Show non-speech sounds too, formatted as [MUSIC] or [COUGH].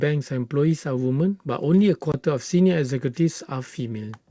bank's employees are women but only A quarter of senior executives are female [NOISE]